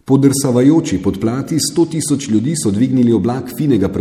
Podrsavajoči podplati sto tisoč ljudi so dvignili oblak finega